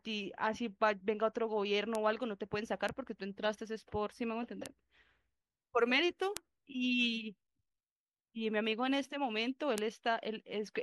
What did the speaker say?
ti, así va- venga otro gobierno o algo, no te pueden sacar porque tú entraste es por, si me voy a entender, por mérito. Y, y mi amigo en este momento, él está, él es, que